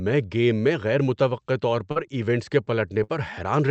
میں گیم میں غیر متوقع طور پر ایونٹس کے پلٹنے پر حیران